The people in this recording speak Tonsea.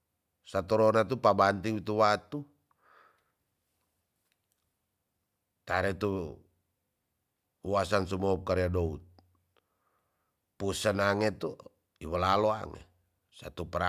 satorona tu pa banting tua tu tare tu wasen su mo karia dout pu sanange tu i walalo ange satu parabu